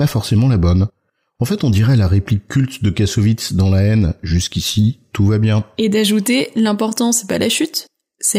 pas forcément la bonne. En fait, on dirait la réplique culte de Kassovitz dans La haine, jusqu'ici, tout va bien. Et d'ajouter, l'important c'est pas la chute, c'est